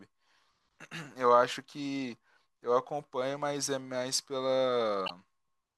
Eu acho que eu acompanho, mas é mais pela,